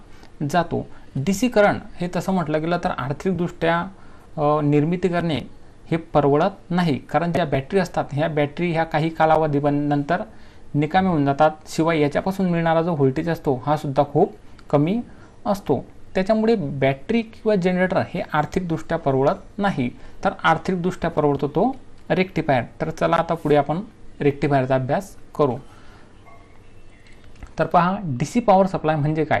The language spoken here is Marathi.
जातो डिसीकरण हे तसं म्हटलं गेलं तर आर्थिकदृष्ट्या निर्मिती करणे हे परवडत नाही कारण ज्या बॅटरी असतात ह्या बॅटरी ह्या काही नंतर निकामी होऊन जातात शिवाय याच्यापासून मिळणारा जो व्होल्टेज असतो हा सुद्धा खूप कमी असतो त्याच्यामुळे बॅटरी किंवा जनरेटर हे आर्थिकदृष्ट्या परवडत नाही तर आर्थिकदृष्ट्या परवडतो तो रेक्टिफायर तर चला आता पुढे आपण रेक्टिफायरचा अभ्यास करू तर पहा डी सी पॉवर सप्लाय म्हणजे काय